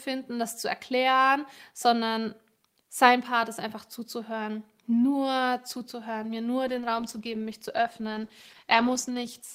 finden, das zu erklären, sondern sein Part ist einfach zuzuhören, nur zuzuhören, mir nur den Raum zu geben, mich zu öffnen. Er muss nichts